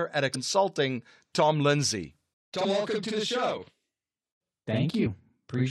at Consulting, Tom Lindsay. Tom, welcome to the show. Thank you.